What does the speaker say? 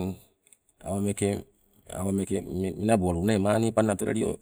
awa meke awa meeke menabudu nee maani panna otolelio